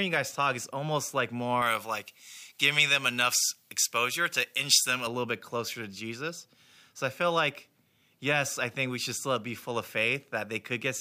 you guys talk is almost like more of like giving them enough exposure to inch them a little bit closer to Jesus. So I feel like, yes, I think we should still be full of faith that they could get